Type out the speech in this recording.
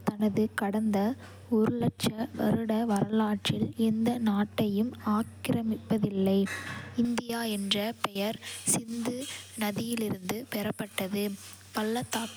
தனது கடந்த வருட வரலாற்றில் எந்த நாட்டையும் ஆக்கிரமித்ததில்லை. இந்தியா என்ற பெயர் சிந்து நதியிலிருந்து பெறப்பட்டது, பள்ளத்தாக்குகள்